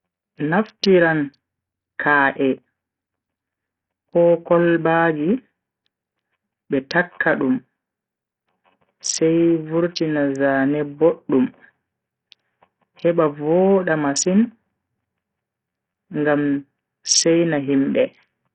Naftiran, kaa'e ko kolbaji be takka dum sai vurtina zaane boddum. heba vooda masin ngam seina himbe.